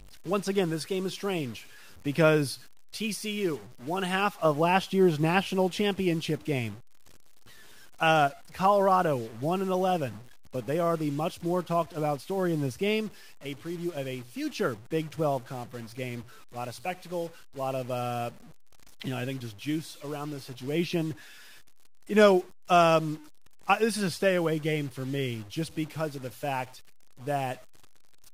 once again, this game is strange because TCU, one half of last year's national championship game, uh, Colorado, 1 and 11, but they are the much more talked about story in this game. A preview of a future Big 12 conference game. A lot of spectacle, a lot of, uh, you know, I think just juice around the situation. You know, um, I, this is a stay away game for me just because of the fact that